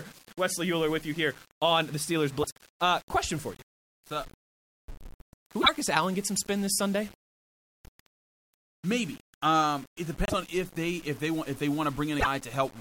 Wesley Euler, with you here on the Steelers Blitz. Uh, question for you: What's up? Can we Marcus Allen get some spin this Sunday? Maybe. Um, it depends on if they if they want if they want to bring in a guy to help